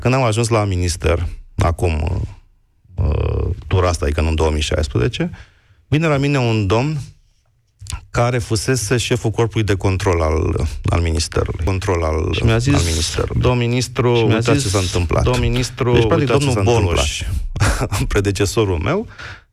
Când am ajuns la minister, acum, uh, tura asta, adică în 2016, vine la mine un domn care fusese șeful corpului de control al, al ministerului. Și mi-a zis, domn ministru, uitați ce s-a întâmplat. Deci, practic, domnul Boloș, predecesorul meu,